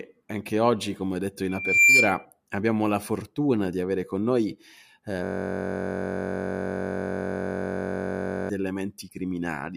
anche oggi, come ho detto in apertura, abbiamo la fortuna di avere con noi eh, delle menti criminali